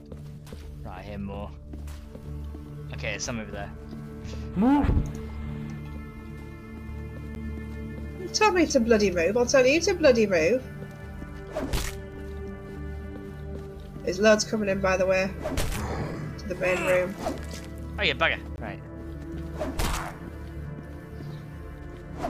anymore. Okay, some over there. Move! You tell me it's a bloody move, I'll tell you a bloody move. There's loads coming in, by the way. To the main room. Oh, yeah, bugger. Right.